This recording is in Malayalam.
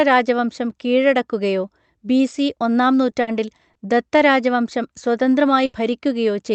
രാജവംശം കീഴടക്കുകയോ ബിസി ഒന്നാം നൂറ്റാണ്ടിൽ ദത്തരാജവംശം സ്വതന്ത്രമായി ഭരിക്കുകയോ